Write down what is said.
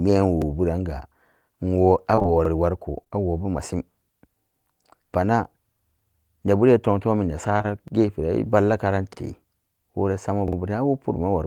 imebu inwo awori wari ko awo ra mashin pana nebuden a tem ton anasara gere i valla karan te wora sama buden awok purum awa